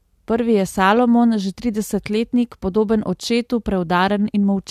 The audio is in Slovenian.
Prvi je Salomon, že tridesetletnik, podoben očetu, preudaren in